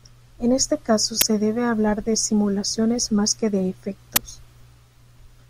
En este caso se debe hablar de simulaciones más que de efectos.